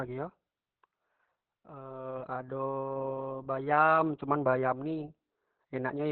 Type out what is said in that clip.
lagi yo ado bayam cuman bayam ni enak nyo